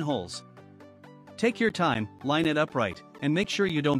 pinholes. Take your time, line it upright, and make sure you don't